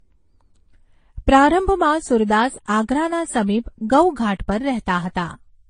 પ્રારંભમાં સૂરદાસ આગ્રાના સમીપ ગઊઘાટ પર રહેતા હતા.